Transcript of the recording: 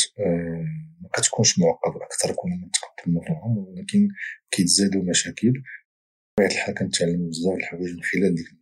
ما كاتكونش معقده اكثر كلما تقدمنا في العمر ولكن كيتزادوا مشاكل بطبيعه الحال كانتعلموا بزاف د الحوايج خلال ذيك